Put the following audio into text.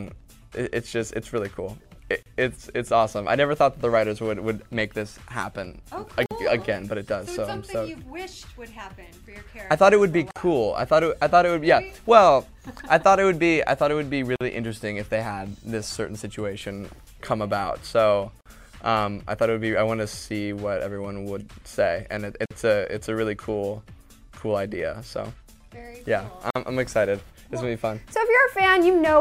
it's just it's really cool. It, it's it's awesome. I never thought that the writers would would make this happen oh, cool. ag again, but it does. So, so it's something so. you wished would happen for your character. I thought it would be cool. I thought it I thought it would yeah. Well, I thought it would be I thought it would be really interesting if they had this certain situation come about. So. Um, I thought it would be. I want to see what everyone would say, and it, it's a it's a really cool, cool idea. So, Very yeah, cool. I'm, I'm excited. This will be fun. So if you're a fan, you know